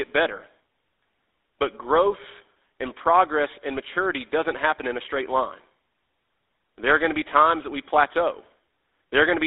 get better. But growth and progress and maturity doesn't happen in a straight line. There are going to be times that we plateau. There are going to be